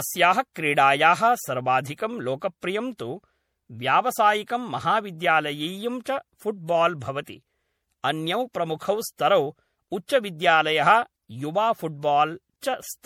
अस्याः क्रीडायाः सर्वाधिकं लोकप्रियं तु व्यावसायिकं महाविद्यालयीयं च फुट्बाल् भवति, अन्यौ प्रमुखौ स्तरौ उच्चविद्यालयः युवाफुट्बाल् च स्तः।